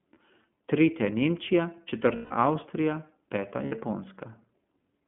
Tretja je Nemčija, četrta Avstrija, peta Japonska.